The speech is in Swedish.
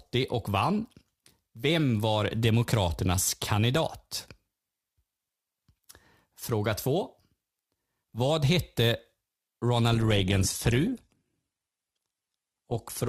och vann. Vem var Demokraternas kandidat? Fråga 2. Vad hette Ronald Reagans fru? Och